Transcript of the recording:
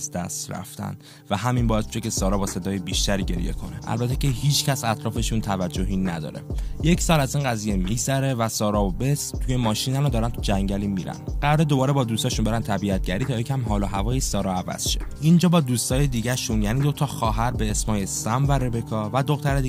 دست رفتن و همین باعث میشه که سارا با صدای بیشتری گریه کنه البته که هیچ کس اطرافشون توجهی نداره یک سال از این قضیه میگذره و سارا و بس توی ماشینن و دارن تو جنگلی میرن قرار دوباره با دوستاشون برن گری تا یکم حال و هوای سارا عوض شه اینجا با دوستای دیگهشون یعنی دو تا خواهر به اسمای سم و ربکا و دختر